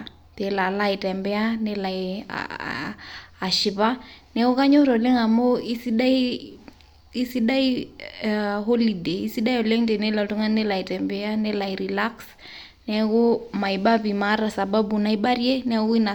. pelo alo aitembea, nelo alo ashipa . niaku kanyor oleng amu isidai holiday isidai tenelo oltungani , nelo aitembea , nelo ae relax. neeku maiba pi , maata sababu naibarie ,niaku ina